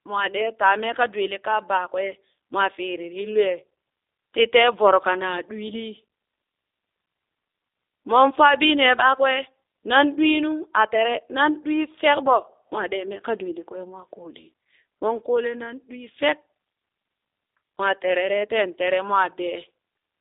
mwaa ɗee taa mee ka dwiili ka baa kwee mwaa fiririin lwee ti tee voro kanaa ɗwiili, mon faa bii nee ɓakwee, nan ɗwiinu a tere, nan ɗwii fek ɓo, mwaa ɗee mee ka dwiili kwee mwaa koolee mon kole nan ɗwii fek, mwaa terere teen tere mwaa bee